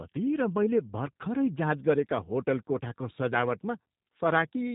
र मैले भर्खरै जाँच गरेका होटल कोठाको सजावटमा फराकिलो